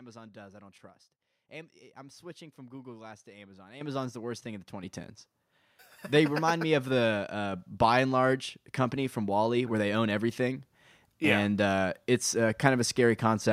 Amazon does, I don't trust. Am, I'm switching from Google Glass to Amazon. Amazon's the worst thing in the 2010s. They remind me of the uh, Buy n Large company from WALL-E, where they own everything, yeah. and uh, it's uh, kind of a scary concept.